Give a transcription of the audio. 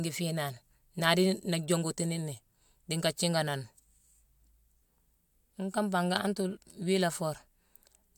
niigi fiinane, ndari nlaa jongutini ni dii nka jiiganane. Nka mbanga antere wii la fur,